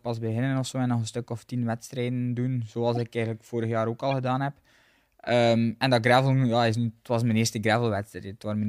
pas beginnen of zo. En nog een stuk of tien wedstrijden doen. Zoals ik eigenlijk vorig jaar ook al gedaan heb. Ehm, en dat gravel, ja, het was mijn eerste gravelwedstrijd. Het waren mijn